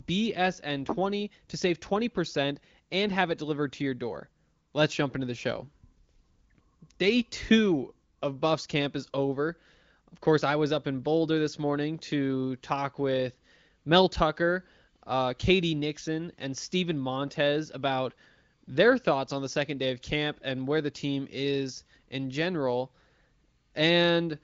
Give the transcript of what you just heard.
BSN20 to save 20% and have it delivered to your door. Let's jump into the show. Day two of Buffs Camp is over. Of course, I was up in Boulder this morning to talk with Mel Tucker, uh, KD Nixon, and Steven Montez about their thoughts on the second day of camp and where the team is in general. And